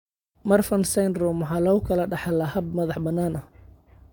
Marfan syndrome waxaa lagu kala dhaxlaa hab madax-bannaan.